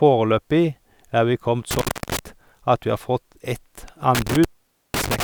foreløpig er vi kommet langt at vi har fått ett